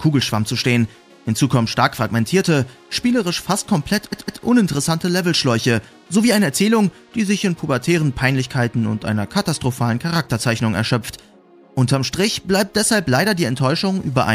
Kugelschwamm zu stehen, Hinzu kommen stark fragmentierte, spielerisch fast komplett uninteressante Levelschläuche sowie eine Erzählung, die sich in pubertären Peinlichkeiten und einer katastrophalen Charakterzeichnung erschöpft. Unterm Strich bleibt deshalb leider die Enttäuschung über ein